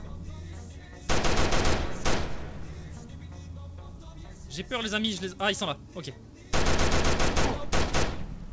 J'ai peur les amis, je les... Ah ils sont là, ok.